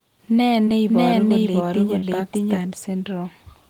Ne ne iporu kole itinye Bangstad syndrome?